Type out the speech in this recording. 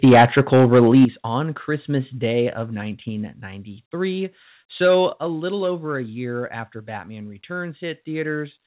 theatrical release on Christmas Day of 1993. So, a little over a year after Batman Returns hit theaters,